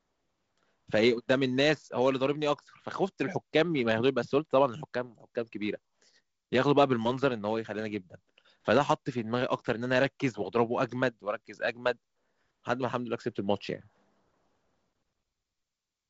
فايه قدام الناس هو اللي ضاربني اكتر فخفت الحكام ما ياخدوش بس قلت طبعا الحكام حكام كبيره ياخدوا بقى بالمنظر ان هو يخليني اجيب دم فده حط في دماغي اكتر ان انا اركز واضربه اجمد واركز اجمد لحد ما الحمد لله كسبت الماتش يعني